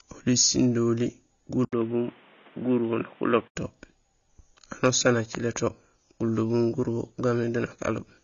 Oli sindili gulobum gurubo nak uloob to, unusaan acilé to gulobum gurubo gaamé deux nak aloob.